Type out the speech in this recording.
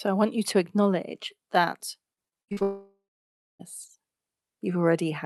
So, I want you to acknowledge that You've courageous. You've already had